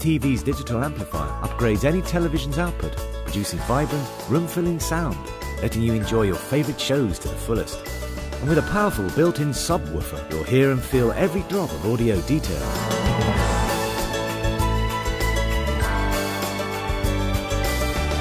TV's digital amplifier upgrades any television's output, producing vibrant, room-filling sound, letting you enjoy your favourite shows to the fullest. And with a powerful built-in subwoofer, you'll hear and feel every drop of audio detail.